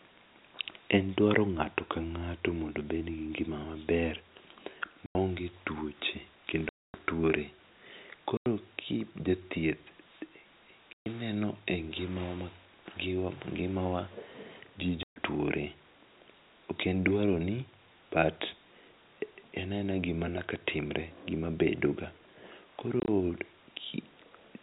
En dwaro ng'at ka ng'ato mondo obed gi ngima maber maonge twoche kendo otuore. Koro ki ijathieth ineno e ngima ni ngima wa ji jotuore ok en dwaroni but ena ena gi ma nyaka timre gi ma bedo ga. koro